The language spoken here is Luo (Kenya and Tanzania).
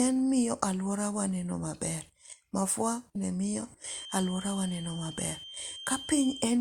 miyo alworawa neno maber. Mafua bende miyo alworawa neno maber. Ka piny en